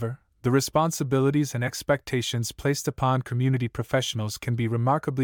the responsibilities and expectations placed upon community professionals can be remarkably